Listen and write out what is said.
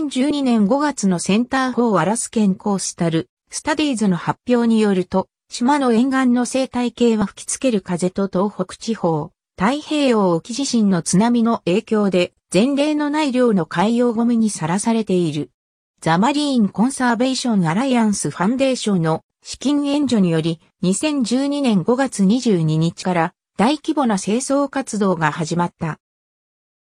2012年5月のセンターーアラスケンコースタル、スタディーズの発表によると、島の沿岸の生態系は吹きつける風と東北地方、太平洋沖地震の津波の影響で、前例のない量の海洋ゴミにさらされている。ザマリーンコンサーベーションアライアンスファンデーションの資金援助により、2012年5月22日から大規模な清掃活動が始まった。